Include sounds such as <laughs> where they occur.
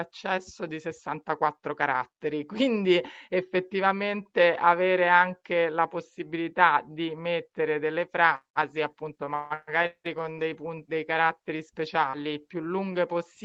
accesso di 64 caratteri, <laughs> quindi effettivamente avere anche la possibilità di mettere delle frasi, appunto, magari con dei punti, dei caratteri speciali il più lunghe